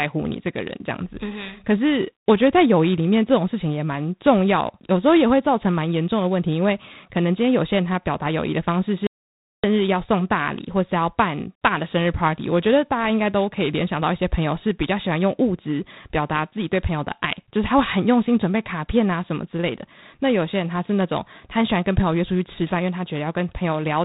乎你这个人这样子。可是我觉得在友谊里面这种事情也蛮重要，有时候也会造成蛮严重的问题，因为可能今天有些人他表达友谊的方式是生日。要送大礼，或是要办大的生日 party，我觉得大家应该都可以联想到一些朋友是比较喜欢用物质表达自己对朋友的爱，就是他会很用心准备卡片啊什么之类的。那有些人他是那种他很喜欢跟朋友约出去吃饭，因为他觉得要跟朋友聊